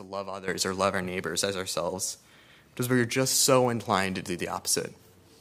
love others or love our neighbors as ourselves because we are just so inclined to do the opposite.